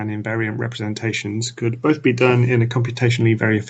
invariant representations could both be done in a computationally very efficient